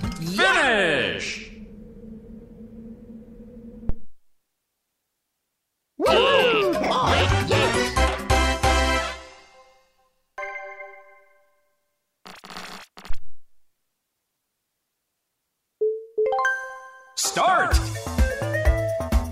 start. start.